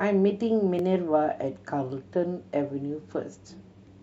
I'm meeting Manerva at Carlton Avenue first